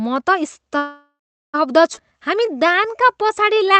म त स्तब्ध छु! हामी दानका पछाडि